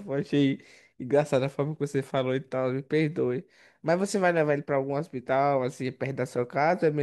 eu achei engraçada a forma que você falou e tal, me perdoe. Mas você vai levar ele pra algum hospital, assim, perto da sua casa, ou é meio